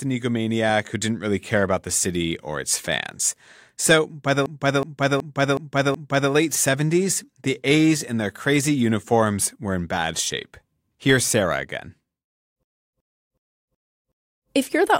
an egomaniac who didn't really care about the city or its fans. So, by the late 70s, the A's in their crazy uniforms were in bad shape. Here's Sarah again. If you're the